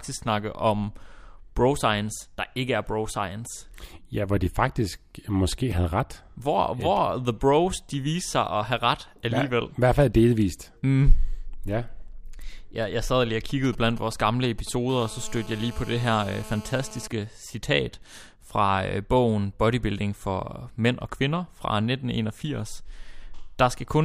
snakke om bro science, der ikke er bro science. Ja, hvor de faktisk måske havde ret. Hvor, ja. hvor the bros, de viser sig at have ret alligevel. Ja, I hvert fald delvist. Mm. Ja jeg, jeg sad lige og kiggede blandt vores gamle episoder, og så stødte jeg lige på det her øh, fantastiske citat fra øh, bogen Bodybuilding for mænd og kvinder fra 1981. Der skal kun